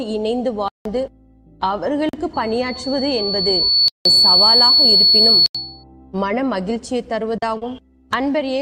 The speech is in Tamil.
இணைந்து வாழ்ந்து அவர்களுக்கு பணியாற்றுவது என்பது சவாலாக இருப்பினும் மன மகிழ்ச்சியை தருவதாகவும் அன்பர்